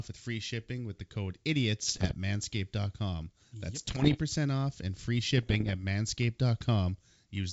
with free shipping with the code idiots at manscaped.com. That's yep. 20% off and free shipping at manscaped.com. Use